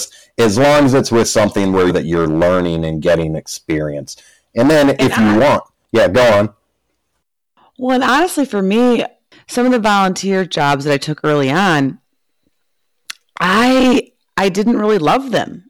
as long as it's with something where that you're learning and getting experience. And then and if I, you want, yeah, go on. Well, and honestly for me, some of the volunteer jobs that I took early on, I I didn't really love them.